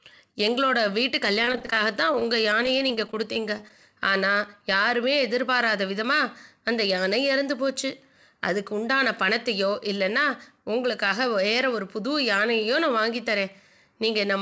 எங்களோட வீட்டு கல்யாணத்துக்காக தான் உங்கள் யானையை நீங்கள் கொடுத்தீங்க ஆனால் யாருமே எதிர்பாராத விதமாக அந்த யானை இறந்து போச்சு அதுக்கு உண்டான பணத்தையோ இல்லைன்னா உங்களுக்காக வேறு ஒரு புது யானையோ நான் வாங்கித்தரேன் நீங்கள் என்னை